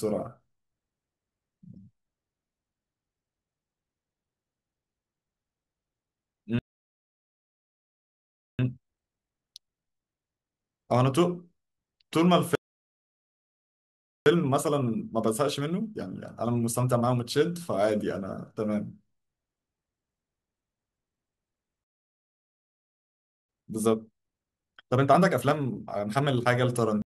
بسرعة مم. أو أنا تو طول ما الفيلم مثلا ما بزهقش منه يعني, يعني انا مستمتع معاه ومتشد فعادي انا تمام بالظبط طب انت عندك افلام آه، محمل حاجة لتارانتينو